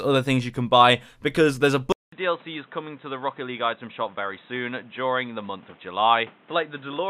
other things you can buy because there's a bunch of DLCs coming to the Rocket League item shop very soon during the month of July. Like the DeLorean